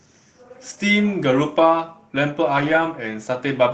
steamed garoupa Lemper Ayam and Satay